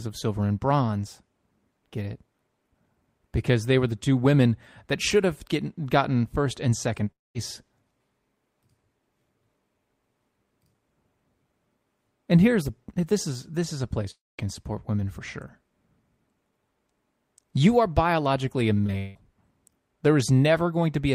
of silver and bronze. Get it? Because they were the two women that should have get, gotten first and second place. And here's the this is this is a place support women for sure. You are biologically a male. There is never going to be a